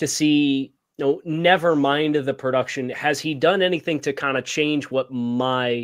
to see no, never mind the production. Has he done anything to kind of change what my